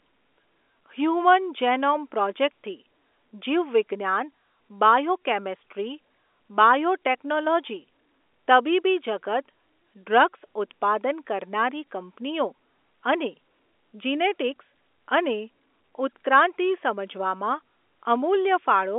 human genome પ્રોજેક્ટથી, જીવવિજ્ઞાન, biochemistry, biotechnology, તબીબી જગત, ડ્રગ્સ ઉત્પાદન કરનારી કંપનીઓ, અને જીનેટીક્સ અને ઉત્ક્રાંન્તિ સમજવામાં, અમુલ્ય ફાળો